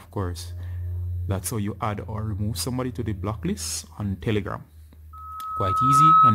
of course that's how you add or remove somebody to the block list on telegram quite easy a